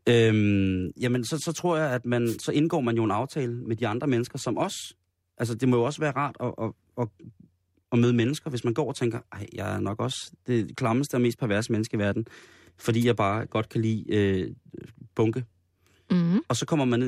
Øhm, jamen, så, så tror jeg, at man, så indgår man jo en aftale med de andre mennesker, som os. Altså, det må jo også være rart at, at, at, at møde mennesker, hvis man går og tænker, ej, jeg er nok også det klammeste og mest perverse menneske i verden, fordi jeg bare godt kan lide øh, bunke. Mm-hmm. Og så kommer man ned i